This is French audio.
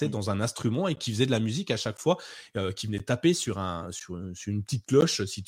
mmh. dans un instrument et qui faisait de la musique à chaque fois, euh, qui venait taper sur, un, sur, une petite cloche, si